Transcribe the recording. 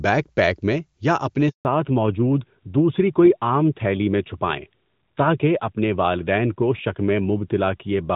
back pack میں یا اپنے ساتھ موجود دوسری کوئی عام تھیلی میں چھپائیں تاکہ اپنے والدین کو شک میں مبتلا کیے